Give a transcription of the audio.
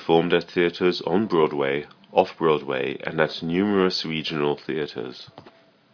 performed at theatres on Broadway, off-Broadway, and at numerous regional theatres.